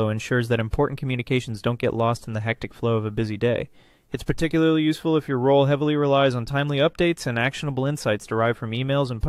ensures that important communications don't get lost in the hectic flow of a busy day. It's particularly useful if your role heavily relies on timely updates and actionable insights derived from emails and